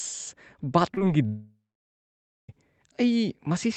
ꯑꯁ! ꯕꯥꯊꯔꯨꯝꯒꯤ ꯑꯩ ꯃꯁꯤ